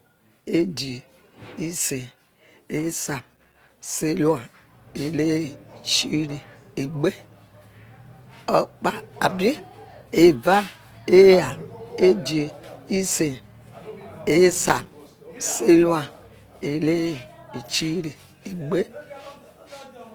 edge, ise, esa, serva, ere, chiry, igbe, okpa abi, eva, era, edge, ise, esa, serva, ere, ichiri, igbe,